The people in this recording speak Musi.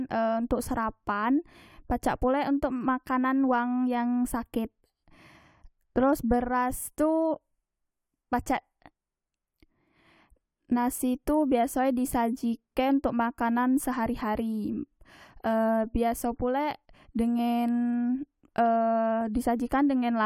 e ntok sarapan pacak pulek ontok makanan wang yang lagi saket teros beras tu pacak nasi tu biaso e disajike ontok menu makanan sehari hari e biaso pulek dengen e disajikan dengen